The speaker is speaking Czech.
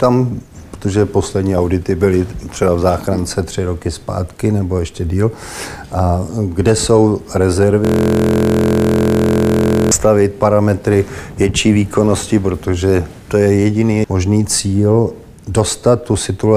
tam protože poslední audity byly třeba v záchrance tři roky zpátky nebo ještě díl. A kde jsou rezervy, nastavit parametry větší výkonnosti, protože to je jediný možný cíl dostat tu situaci